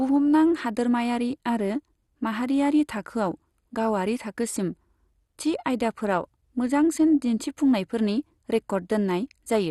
बुहुमनां, हादोरमायारि आरो माहारियारि थाखोआव, गावारि थाखोसिम, थि आयदाफोराव मोजांसिन दिन्थिफुंनायफोरनि रेक'र्ड दोन्नाय जायो।